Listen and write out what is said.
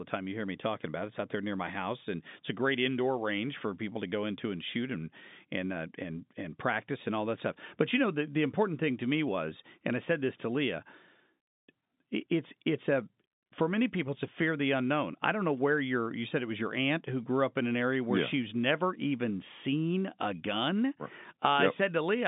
time. You hear me talking about it. It's out there near my house, and it's a great indoor range for people to go into and shoot and and uh, and and practice and all that stuff. But you know, the the important thing to me was, and I said this to Leah. It's it's a for many people, it's a fear of the unknown. I don't know where your you said it was your aunt who grew up in an area where yeah. she's never even seen a gun. Uh, yep. I said to Leah,